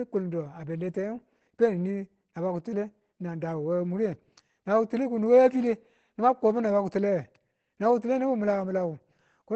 kulindu abe aleten bemini, naba kitule nan da we mure. Naba kitule kasino ka yafile niba konbu naba ki̱tulewe ko naba ki̱tule nibu ki miladu mi̱ledu